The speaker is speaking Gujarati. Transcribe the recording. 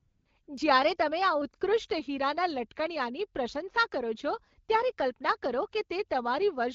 જ્યારે તમે આ ઉત્કૃષ્ટ હીરાના લટકણિયાની પ્રશંસા કરો છો, ત્યારે કલ્પના કરો કે તે તમારી